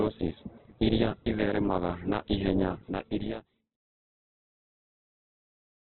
ĩrĩa ĩtheremaga na ihenya na ĩrĩa ithũkagia ciĩga cia mwĩrĩ.